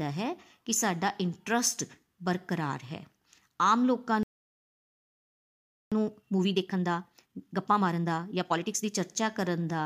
ਹੈ ਕਿ ਸਾਡਾ ਇੰਟਰਸਟ ਬਰਕਰਾਰ ਹੈ ਆਮ ਲੋਕਾਂ ਨੂੰ ਮੂਵੀ ਦੇਖਣ ਦਾ ਗੱਪਾਂ ਮਾਰਨ ਦਾ ਜਾਂ ਪੋਲਿਟਿਕਸ ਦੀ ਚਰਚਾ ਕਰਨ ਦਾ